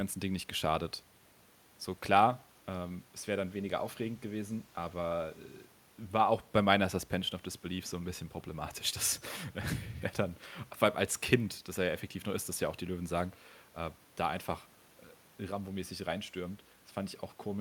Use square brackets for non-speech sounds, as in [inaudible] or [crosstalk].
ganzen Ding nicht geschadet. So klar, um, ähm, es wäre dann weniger aufregend gewesen, aber äh, war auch bei meiner Suspension of Disbelief so ein bisschen problematisch, [laughs] dass er dann, vor allem als Kind, dass er ja effektiv nur ist, das ja auch die Löwen sagen, uh, da einfach äh, Rambo-mäßig reinstürmt. Das fand ich auch komisch.